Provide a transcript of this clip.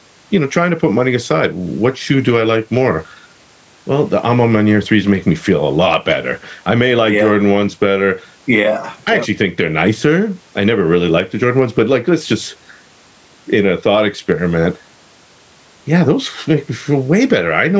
you know trying to put money aside what shoe do i like more well the a ma maniére threes make me feel a lot better i may like yeah. jordan ones better yeah i yep. actually think they're nicer i never really liked the jordan ones but like let's just in a thought experiment yeah, those make me feel way better. I know